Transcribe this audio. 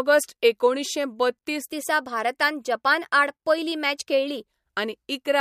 August एकुणीशें बत्तीस दिसा भारतान जपानआड पयली मॅच खेळ्ळी आनी इकरा